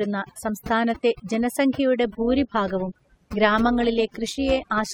വരുന്ന സംസ്ഥാനത്തെ ജനസംഖ്യയുടെ ഭൂരിഭാഗവും, ഗ്രാമങ്ങളിലെ കൃഷിയെ